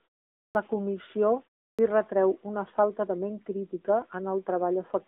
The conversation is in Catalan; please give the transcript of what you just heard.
La comissió li retreu una falta de ment crítica en el treball